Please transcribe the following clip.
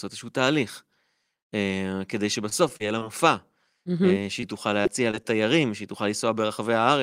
איזשהו תהליך, אה, כדי שבסוף יהיה לה מופע, mm-hmm. אה, שהיא תוכל להציע לתיירים, שהיא תוכל לנסוע ברחבי הארץ,